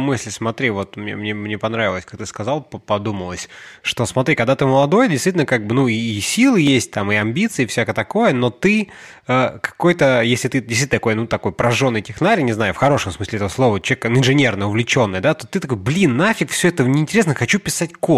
мысль? Смотри, вот мне, мне, мне понравилось, как ты сказал, подумалось, что смотри, когда ты молодой, действительно, как бы, ну, и, и силы есть там, и амбиции, и всякое такое, но ты э, какой-то, если ты действительно такой, ну, такой прожженный технарь, не знаю, в хорошем смысле этого слова, человек инженерно увлеченный, да, то ты такой, блин, нафиг все это неинтересно, хочу писать код.